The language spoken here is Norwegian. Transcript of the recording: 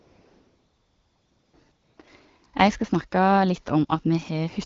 Jeg skal snakke litt om at vi har